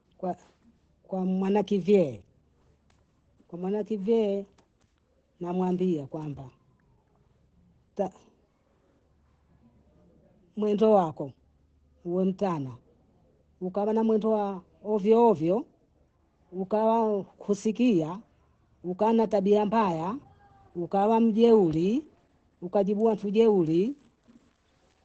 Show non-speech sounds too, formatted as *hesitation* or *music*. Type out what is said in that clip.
*hesitation* kwa mwana kivyee, kwa mwana kivyee, namwambia kwamba *hesitation* mwendo wako uwe mtana, ukawe na mwendo wa hovyo hovyo, ukawa kusikia, ukawa na tabia mbaya, ukawa mjeuri, ukajibu watu jeuri,